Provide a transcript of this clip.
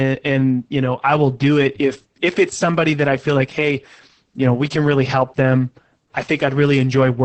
and, and you know I will do it if if it's somebody that I feel like hey you know we can really help them I think I'd really enjoy